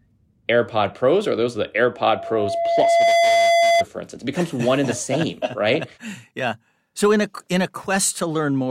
AirPod Pros or those are the AirPod Pros Plus with a hearing aid feature, for instance? It becomes one and the same, right? Yeah. So in a in a quest to learn more